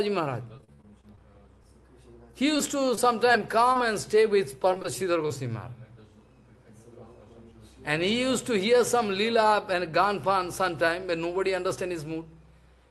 Maharaj. He used to sometimes come and stay with Paramasidhar Goswami And he used to hear some lila and Ganpan sometime when nobody understand his mood.